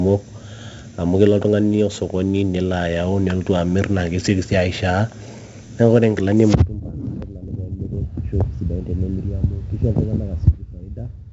irkumok amu kelo oltung'ani osokoni nelo ayau nelotu amirr naa kesioki sii aishaa neeku ore inkilani emutumba kajo ake nanu peemiri ashu isidain tenemiri amu kisho iltung'anak asioki faida